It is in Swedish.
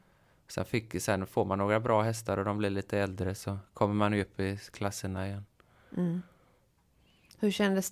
Sen, fick, sen får man några bra hästar och de blir lite äldre så kommer man upp i klasserna igen. Mm. Hur kändes